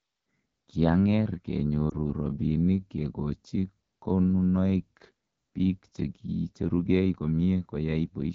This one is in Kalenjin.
ki ang'er kenyoru robinik kekochi konunoek biik che kiicherugei komye koyai